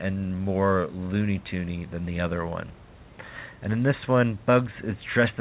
and more Looney Toony than the other one. And in this one, Bugs is dressed